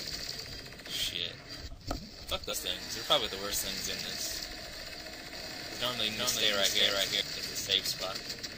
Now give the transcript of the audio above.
worst things. They're probably the worst things in this. Because normally you can just stay right here. It's, a safe spot.